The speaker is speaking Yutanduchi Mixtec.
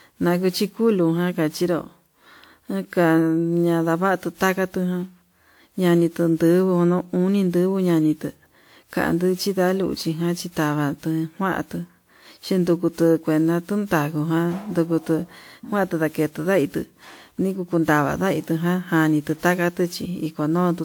nanguichikuru ján kachinró, nakaña ndavatuu takatu ñani tundungu oni ndubuu ñani, te kandi tuu nda'a luchi ján tintavatu nguantuu chindukutu kuenta kuntavuu ján ndukutu kuanto naketu ndaitu ni kundava ndaitujan javatu ndavatu chí ikonotu